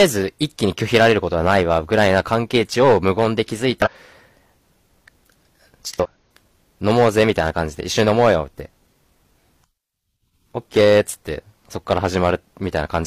あえず、一気に拒否られることはないわ、ぐらいな関係値を無言で気づいたちょっ飲もうぜ、みたいな感じで、一緒に飲もうよって、オッケーっつって、そっから始まる、みたいな感